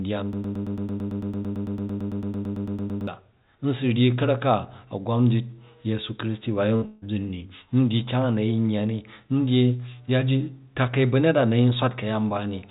ndyya zu ba ryyi ka̱rak ka a̱gwam nyit yesu kristi ba yin n byin ni, n dyyi kyang a na̱ yin yyani n dyyi yya ji, takai ba̱nyet da na yin swat ka̱yat nba ni,